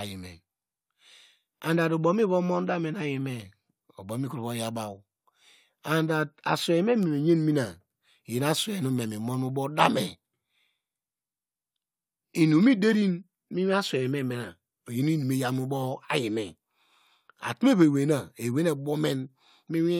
ayime nud that ọbọ miva mum dame na yima oyo obow mikeiva yor buw and thut iyi aswei nu me mon mo dame, lnum mederi me wei aswei me me na oyi inum no me me yomu bow ayime atume va wweina eyo ewi nu ebonu mu ewi